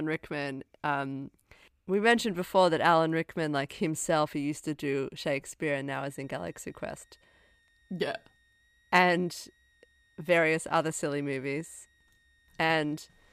Rickman, um, we mentioned before that Alan Rickman, like himself, he used to do Shakespeare and now is in Galaxy Quest. Yeah. And various other silly movies. And